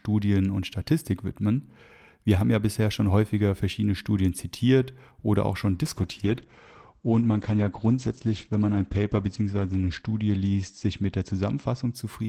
Studien und Statistik widmen. Wir haben ja bisher schon häufiger verschiedene Studien zitiert oder auch schon diskutiert. Und man kann ja grundsätzlich, wenn man ein Paper bzw. eine Studie liest, sich mit der Zusammenfassung zufrieden